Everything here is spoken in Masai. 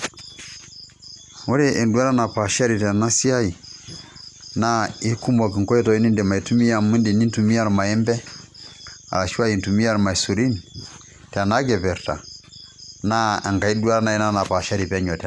Ore enduata napaashari tena siai naa ikumok inkoitoi nindim aitumia amu indim nintumia irmaembe ashua intumia irmaisurin tenakipirta naa enkae duata naaji ina napaashari